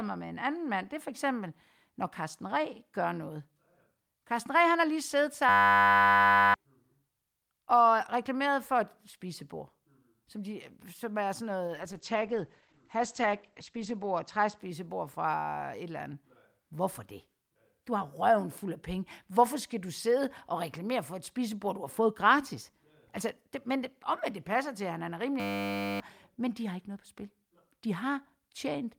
mig med en anden mand, det er for eksempel, når Carsten Re gør noget. Carsten Re, han har lige siddet sammen og reklameret for et spisebord, som, de, som er sådan noget, altså tagget, hashtag spisebord, træspisebord fra et eller andet. Hvorfor det? Du har røven fuld af penge. Hvorfor skal du sidde og reklamere for et spisebord, du har fået gratis? Altså, det, men det, om at det passer til, at han er rimelig noget, men de har ikke noget på spil. De har tjent